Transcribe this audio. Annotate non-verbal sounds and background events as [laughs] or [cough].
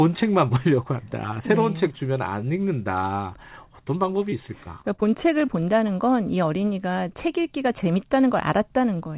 본 책만 [laughs] 보려고 한다. 새로운 네. 책 주면 안 읽는다. 어떤 방법이 있을까? 그러니까 본책을 본다는 건 이 어린이가 책 읽기가 재밌다는 걸 알았다는